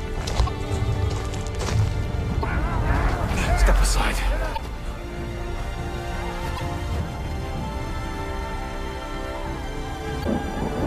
aside.